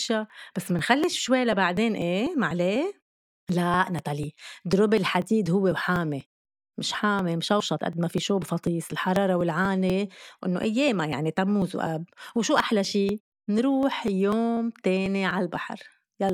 اشياء بس منخلي شوي لبعدين ايه معليه لا نتالي دروب الحديد هو وحامي مش حامي مشوشط قد ما في شوب فطيس الحرارة والعانة وإنه أيامها يعني تموز وآب وشو أحلى شي نروح يوم تاني على البحر يلا